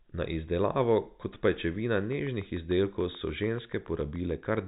Za izdelavo kot pajčevina nežnih izdelkov so ženske porabile kar